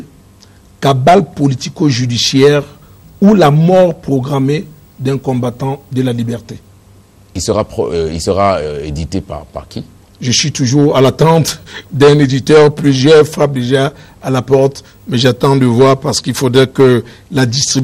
Cabale politico-judiciaire ou la mort programmée d'un combattant de la liberté. Il sera, euh, il sera euh, édité par, par qui Je suis toujours à l'attente d'un éditeur. Plusieurs frappent déjà à la porte, mais j'attends de voir parce qu'il faudrait que la distribution,